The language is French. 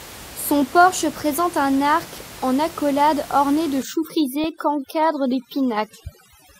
Son porche présente un arc en accolade orné de choux frisés qu'encadrent des pinacles.